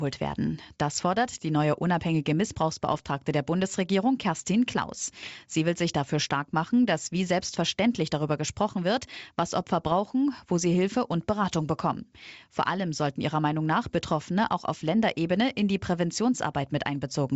geholt werden. Das fordert die neue unabhängige Missbrauchsbeauftragte der Bundesregierung Kerstin Klaus. Sie will sich dafür stark machen, dass wie selbstverständlich darüber gesprochen wird, was Opfer brauchen, wo sie Hilfe und Beratung bekommen. Vor allem sollten ihrer Meinung nach Betroffene auch auf Länderebene in die Präventionsarbeit mit einbezogen